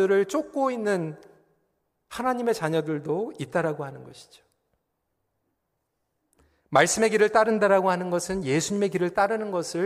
쫓고 있는 하나님의 자녀들도 있다라고 하는 것이죠. 말씀의 길을 따른다라고 하는 것은 예수님의 길을 따르는 것을